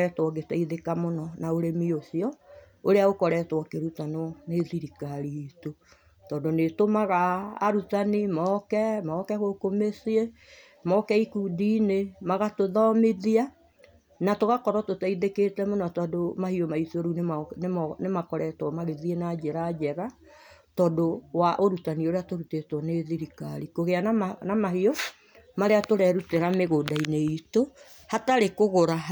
ngoretwo ngĩteithika mũno na ũrĩmi ũcio ũrĩa ũkoretwo ũkĩrũtanwo nĩ thirikari itũ tondũ nĩ ĩtũmaga arũtani moke moke gũkũ mĩciĩ moke ikũndi inĩ magatũthomithia na tũgakorwo tũteĩthĩkĩte mũno tondũ mahiũ maĩtũ nĩma nĩmakoretwo magĩthiĩ na njĩra njega tondũ wa ũrũtani ũrĩa tũrũtĩtwo nĩ thirikari kũgĩa na mahiũ marĩa tũrerũtira mĩgũnda inĩ itũ hatarĩ kũgũra